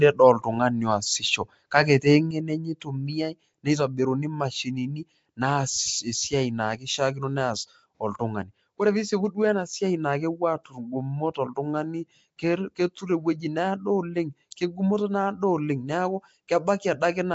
doi oltung'ani oasisho kake etaa eng'eno enye itumiai nitobiruni mashinini naas esiai naake ishaakino neas oltung'ani. Ore piisipu duo ena siai naake epuo atur ng'umot oltung'ani ketur ewoji naado oleng' keng'umoto naado oleng', neeku kebaiki ade ake